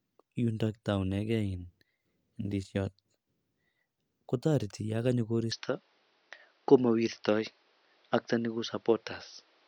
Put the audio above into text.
yuton tounegee ndisiot, kotoreti yoo kanyo koristo komowirtoo okteni koouu supporters